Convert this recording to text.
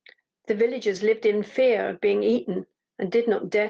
The villagers lived in fear of being eaten and did not dare